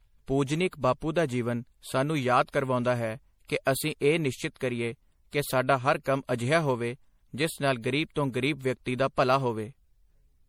ਪੂਜਨੀਕ ਬਾਪੂ ਦਾ ਜੀਵਨ ਸਾਨੂੰ ਯਾਦ ਦਿਵਾਉਦਾ ਹੈ ਕਿ ਅਸੀਂ ਇਹ ਨਿਸ਼ਚਿਤ ਕਰੀਏ ਕਿ ਸਾਡਾ ਹਰ ਕੰਮ ਅਜਿਹਾ ਹੋਵੇ, ਜਿਸ ਨਾਲ ਗ਼ਰੀਬ ਤੋਂ ਗ਼ਰੀਬ ਵਿਅਕਤੀ ਦਾ ਭਲਾ ਹੋਵੇ।